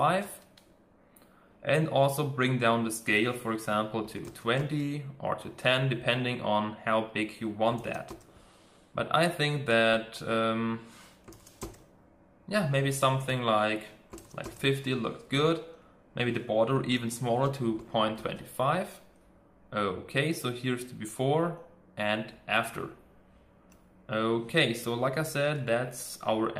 and also bring down the scale, for example, to 20 or to 10, depending on how big you want that. But I think that, um, yeah, maybe something like, like 50 looked good. Maybe the border even smaller to 0.25. Okay, so here's the before and after. Okay, so like I said, that's our